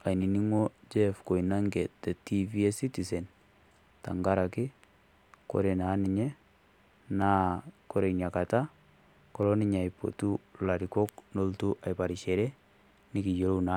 ainining'o Jeff Koinange tentiifi esitisen, tengaraki ore naa ninye naa kore Ina Kata naa kelo ninye aipotu ilarikok nelo aiparishore nikiyiolou naa